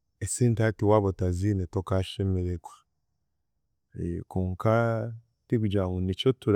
esente hati waaba otaziine takaashemeregwa konka tikugira ngu nikyo